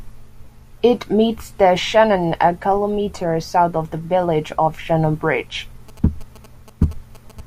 It meets the Shannon a kilometer south of the village of Shannonbridge.